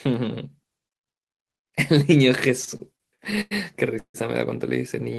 El niño Jesús. Qué risa me da cuando le dice niño